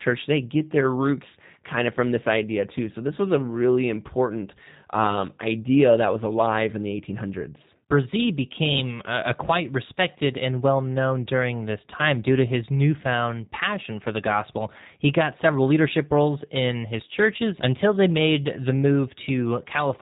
church today get their roots kind of from this idea too. So this was a really important um, idea that was alive in the 1800s. Bresee became uh, a quite respected and well known during this time due to his newfound passion for the gospel. He got several leadership roles in his church churches until they made the move to California